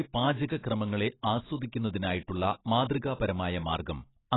പാചക ക്രമങ്ങളെ ആസ്വദിക്കുന്നതിനായിട്ടുള്ള മാതൃകാപരമായ മാർഗ്ഗം